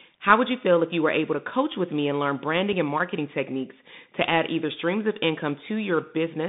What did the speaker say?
How would you feel if you were able to coach with me and learn branding and marketing techniques to add either streams of income to your business